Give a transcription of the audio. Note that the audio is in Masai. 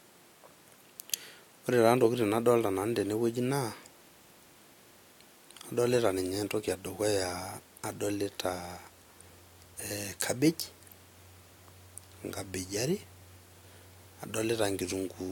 Ore taa ntokitin nadolita tene naa adolita, adolita ninye entoki edukuya ,adolita ee cabbage, inkabeji are , adolita nkituguuni